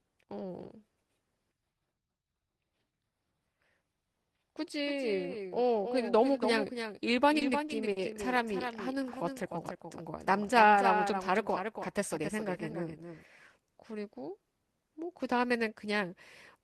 어, 그지? 어, 근데 너무 그냥 일반인 느낌의 사람이 하는 것 같을 것 같은 거야. 남자랑은 좀 다를 것 같았어, 내 생각에는. 그리고, 뭐, 그 다음에는 그냥,